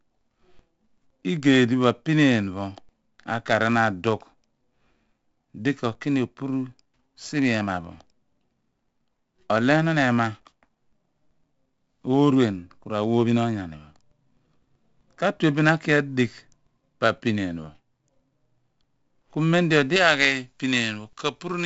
igeedi pho apinian akarghan adugh di ko kini opuru siphe ema pho ole enon ema oruen ku ra wa ophen aniir kadue bin akii adig gh pa a pinien pho ku mem di odiaghi pinien pho akpuru ni